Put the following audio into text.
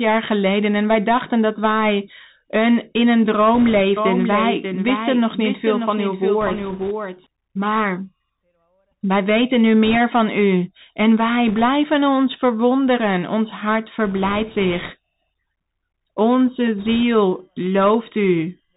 jaar geleden en wij dachten dat wij een, in een droom leefden. Wij wisten nog niet veel van uw woord. Maar wij weten nu meer van u en wij blijven ons verwonderen. Ons hart verblijdt zich. Onze ziel looft u